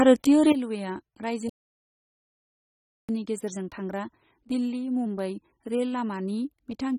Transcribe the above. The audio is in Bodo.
भारतिय रेलवेआ राज्योनि गेजेरजों थांग्रा दिल्ली मुंबई रेल लामानि बिथांखि बानायगासिनो दं।